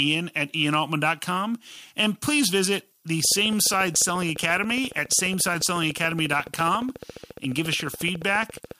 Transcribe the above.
ian at ianaltman.com. And please visit the Same Side Selling Academy at samesidesellingacademy.com and give us your feedback